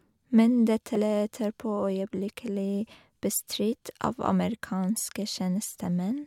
Men dette ble etterpå øyeblikkelig bestridt av amerikanske tjenestemenn.